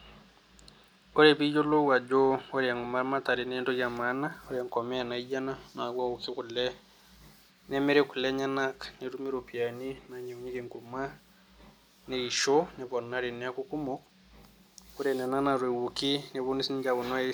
ore peeyiolou ajo ore eramatare naa entoki edukuya amu ore enkomiya naaijio ena naa keeoki oshi kule nemiri kule enyanak nimiru iropiyiani nainyiang'unyieki enkurma neishio neponari neeku kumok ore nena naatoiuoki neponu siininche aaponu